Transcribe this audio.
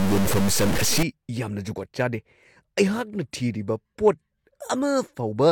ꯌꯣꯟꯐꯝꯁꯪ ꯑꯁꯤ ꯌꯥꯝꯅ ꯖꯨꯒꯣꯠ ꯆꯥꯗꯦ ꯫ ꯑꯩꯍꯥꯛꯅ ꯊꯤꯔꯤꯕ ꯄꯣꯠ ꯑꯃꯐꯥꯎꯕ